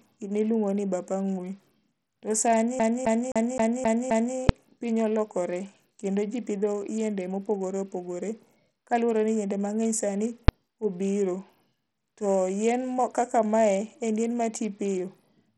niluongo ni bap ang'ue to sani piny olokore kendo ji pidho yiende mopogore opogore kaluwore ni yiende mang'eny sani obiro to yien kaka mae en yien mati piyo,